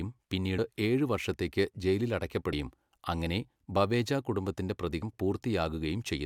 പിന്നീട് ഏഴുവർഷത്തേക്ക് ജയിലിലടയ്ക്കപ്പെടുകയും അങ്ങനെ ബവേജ കുടുംബത്തിൻ്റെ പ്രതികാരം പൂർത്തിയാകുകയും ചെയ്യുന്നു.